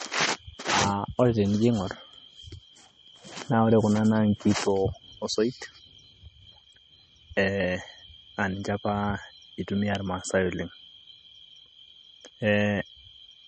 naa ore tinijo aing'or naa ore kuna naa inkiito osoit naa ninche apa eitumiya ilmaasai oleng.